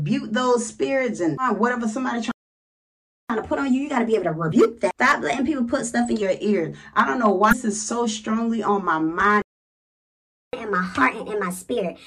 rebuke those spirits and whatever somebody trying to put on you you got to be able to rebuke that stop letting people put stuff in your ears i don't know why this is so strongly on my mind and my heart and in my spirit